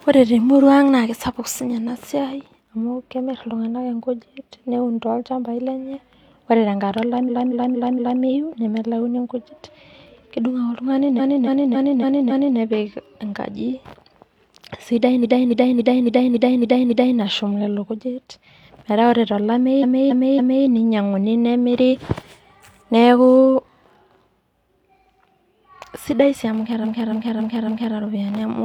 Ore te emurua aang' naa sapuk sii ninye ena siai amu kemir ilung'ana inkujit, neun too ilchambai lenye, ore te enkata olameyu nemelayuni inkujit. Kedung' ake oltung'ani nepik enkaji sidai nashum nena kujit, metaa ore te olameyu, neinyang'uni nemiri. Neaku sidai sii amu keata iropiani amu